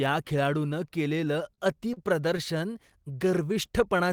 त्या खेळाडूनं केलेलं अतिप्रदर्शन गर्विष्ठपणाचं